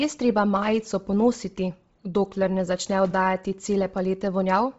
res treba majico ponositi, dokler ne začne oddajati cele palete vonjav?